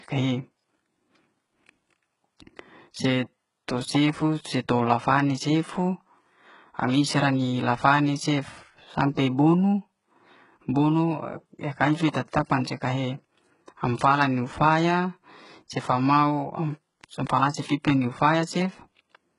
skeye se'to sifu se tola fani sifu ami's ya rani cef sampe bonu bonu ya'kaifi ta'tapan ce ka he am fala ne faya sefa mau cef fal'livi ni faya sef